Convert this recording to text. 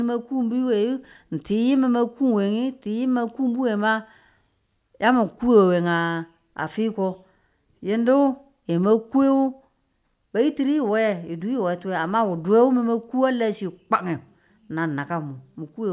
man kun bu we yu ng ti yi ma mankun we mu ng ti yamu kuwu a fiko yinu yinu ye ma kuwe wu, bayiti̱ri we yi duyi we tuwe amma wu ma kuwe a la chi kwan nge nan nakwa. ng kuwe